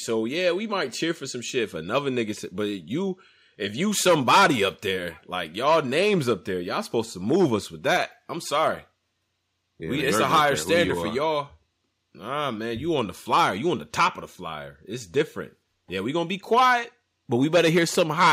So yeah, we might cheer for some shit for another nigga, but you if you somebody up there, like y'all names up there, y'all supposed to move us with that. I'm sorry. Yeah, we, it's a higher standard for y'all. Nah, man, you on the flyer. You on the top of the flyer. It's different. Yeah, we gonna be quiet, but we better hear something hot